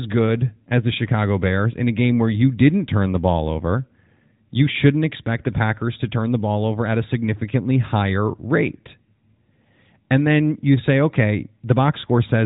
good as the Chicago Bears in a game where you didn't turn the ball over, you shouldn't expect the Packers to turn the ball over at a significantly higher rate. And then you say, okay, the box score says